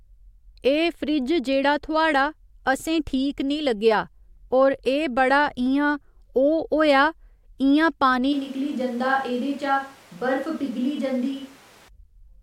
एह् फ्रिज जेह्ड़ा थुआड़ा असें ठीक नी लग्गेआ होर एह् बड़ा इयां ओह् होएया, इयां पानी निकली जंदा एहदे चा बर्फ पिघली जंदी।